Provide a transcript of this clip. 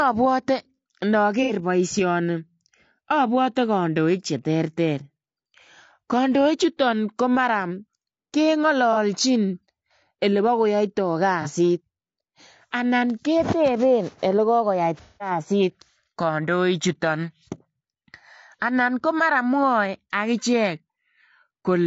neapwote ngager poishoni. apwate kandoik cheterter, kandoichuto ko mara kengalachin oleipkoyaitai kaasit, anan ketepe olekokoyita kassit kandoik chutok , anan komara mwaiakichek kole